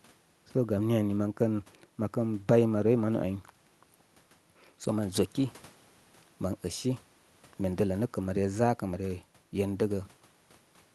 Sə gam ni ani məkən məkən bay maroroi manu áy so mən ʒəki mən əsi. Men dələ nə’ kə̀ mə re ʒa kə mə re yen dəgə